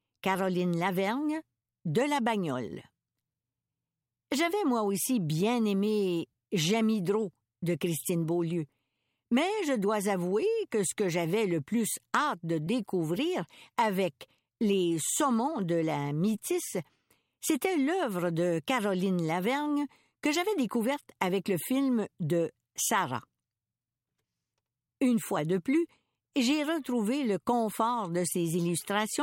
Caroline Lavergne, de la Bagnole. J'avais moi aussi bien aimé Jamidro de Christine Beaulieu, mais je dois avouer que ce que j'avais le plus hâte de découvrir avec Les saumons de la Métisse, c'était l'œuvre de Caroline Lavergne que j'avais découverte avec le film de Sarah. Une fois de plus, j'ai retrouvé le confort de ses illustrations